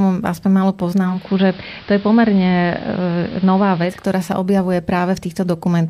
tomu aspoň malú poznámku, že to je pomerne e, nová vec, ktorá sa objavuje práve v týchto dokumentoch